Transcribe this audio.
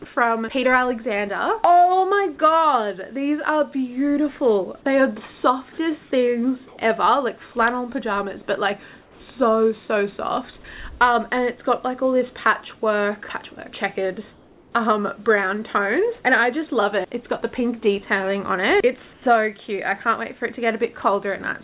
from Peter Alexander. Oh my god, these are beautiful. They are the softest things ever, like flannel pajamas, but like so, so soft. Um, and it's got like all this patchwork, patchwork, checkered um, brown tones and I just love it. It's got the pink detailing on it. It's so cute. I can't wait for it to get a bit colder at night